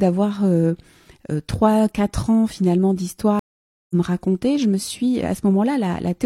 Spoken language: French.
d'avoir... Euh, trois, quatre ans finalement d'histoire me raconter, je me suis à ce moment-là la,